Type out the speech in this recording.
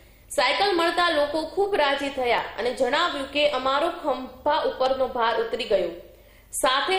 cycle મળતા લોકો ખૂબ રાજી થયા અને જણાવ્યું કે અમારો ખંભા ઉપરનો ભાર ઉતરી ગયો સાથે